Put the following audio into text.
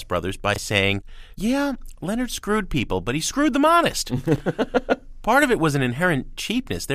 Brothers by saying, yeah, Leonard screwed people, but he screwed them honest. Part of it was an inherent cheapness. There